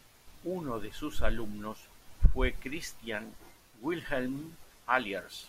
Uno de sus alumnos fue Christian Wilhelm Allers.